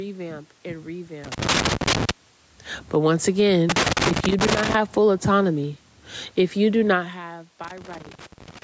revamp and revamp. But once again, if you do not have full autonomy, if you do not have by right